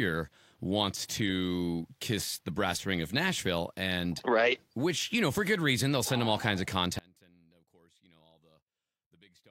wants to kiss the brass ring of Nashville, and right, which you know for good reason. They'll send them all kinds of content, and of course, you know all the the big